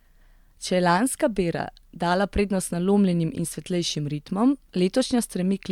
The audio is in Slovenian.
Če je lanska bera dala prednost nalomljenim in svetlejšim ritmom, letošnja stremi k